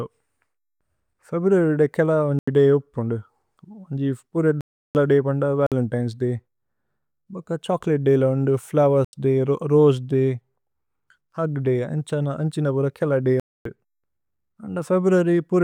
ഫേബ്രുഅരി ദേ കേല। വന്ജി ദയ് ഉപ്പുന്ദു വന്ജി പുരേദ്ദി ദയ്। പന്ദ വലേന്തിനേസ് ദയ്। ഭക്ക ഛോചോലതേ ദയ് ല। ഉന്ദു flowers day rose day hug day ഏന്ഛന। ഏന്ഛിന പുര കേല ദയ് ഉന്ദു ഫേബ്രുഅരി